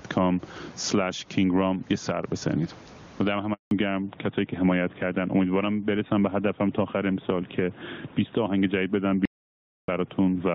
kingram یه سر بزنید دم همتون گرم کسایی که حمایت کردن امیدوارم برسم به هدفم تا آخر امسال که 20 آهنگ جدید بدم براتون و